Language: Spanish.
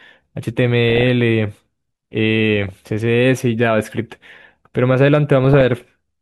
HTML, eh, CSS y JavaScript. Pero más adelante vamos a ver